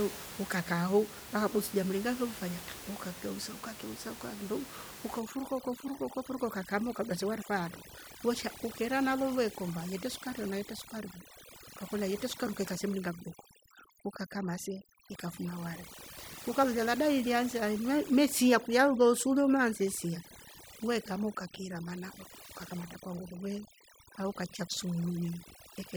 ukakaaho waka besiria mringa ukageusa ukageusa ukanndo ukaufunga ukafuruka ukafuruka ukakama ukaba se wari faatrowesha ukeera nalu we komba yetre sukari ana yetre sukaroi fo kwakolya yetre sukari uakikya se mringa kidoko ukakama se ikafuma wari, ukalolya ladha iliansa imesia kulya nloosu ule umeansa isia wekama ukakiira mana ukakamatra kwa nguruve aau ukaichya kisuumuni eke